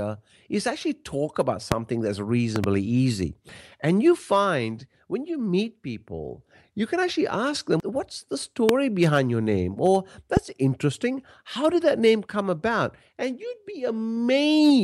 is actually talk about something that's reasonably easy. And you find when you meet people, you can actually ask them, What's the story behind your name? Or, That's interesting. How did that name come about? And you'd be amazed